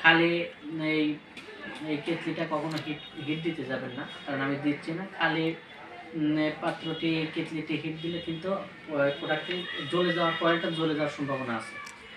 খালি এই এই কেটলিটা কখনো হিট হিট দিতে যাবেন না কারণ আমি দিচ্ছি না খালি পাত্রটি কেটলিটি হিট দিলে কিন্তু প্রোডাক্টটি জ্বলে যাওয়ার কয়েলটা জ্বলে যাওয়ার সম্ভাবনা আছে